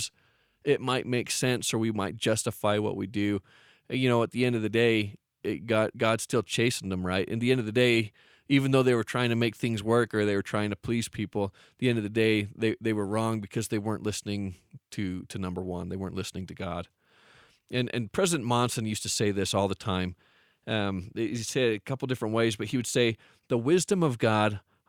it might make sense or we might justify what we do, you know, at the end of the day, it got God's still chasing them, right? At the end of the day, even though they were trying to make things work or they were trying to please people, the end of the day they, they were wrong because they weren't listening to to number one. They weren't listening to God. And and President Monson used to say this all the time. Um, he said it a couple different ways, but he would say the wisdom of God